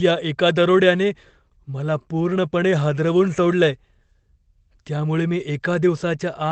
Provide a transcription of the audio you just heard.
या एका दरोड्याने मला पूर्णपणे हादरवून सोडलंय, त्यामुळे मी एका दिवसाच्या